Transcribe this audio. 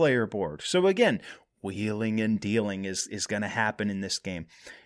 player board. So again, wheeling and dealing is is going to happen in this game.